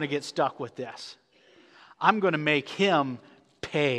to get stuck with this. I'm going to make him pay.